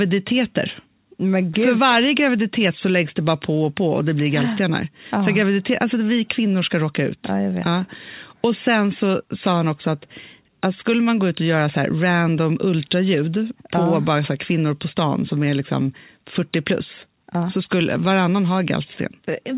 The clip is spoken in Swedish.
graviditeter. För varje graviditet så läggs det bara på och på och det blir gallstenar. Ja. Så graviditet, alltså vi kvinnor ska råka ut. Ja, ja. Och sen så sa han också att, att skulle man gå ut och göra så här random ultraljud på bara så kvinnor på stan som är liksom 40 plus så skulle varannan ha gallsten. Eh,